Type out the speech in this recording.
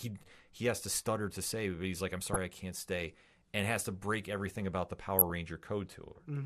he he has to stutter to say, but he's like, "I'm sorry, I can't stay," and has to break everything about the Power Ranger code to her.